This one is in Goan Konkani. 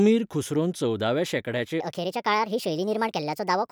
अमीर खुसरोन चवदाव्या शेंकड्याचे अखेरेच्या काळार ही शैली निर्माण केल्ल्याचो दावो